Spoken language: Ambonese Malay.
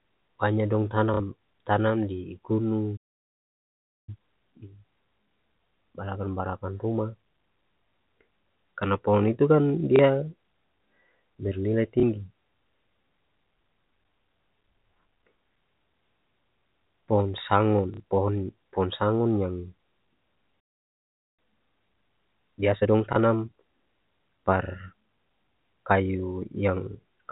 banya dong tanam tanam digunung di balakang-balakang rumah, karena pohong itukan dia bernilai tinggi, pohong sangon pohong sangon yang biasa dong tanam par kayu yang